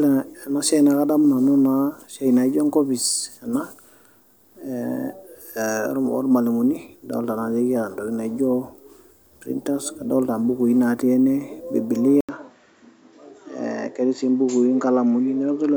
ena siai naa kadamu nanu naa esiai naijo enkopis ena ee ormalimuni idolta naa ajo ekiata intokitin naijo printers, kadolta imbukui natii ene biblia ee ketii sii imbukui inkalamuni neeku kitodolu